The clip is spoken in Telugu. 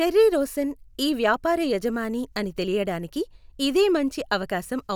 జెర్రీ రోసెన్ ఈ వ్యాపార యజమాని అని తెలియడానికి ఇదే మంచి అవకాశం